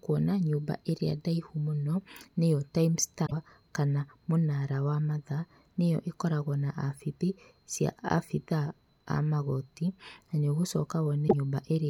ũkwona nyũmba ĩrĩa ndaihu mũno nĩyoTimes Tower kana Mũnara wa Mathaa nĩyo ĩkoragwo na abithi cia abithaa amagoti na nĩũgũcoka wone nyũmba ĩrĩa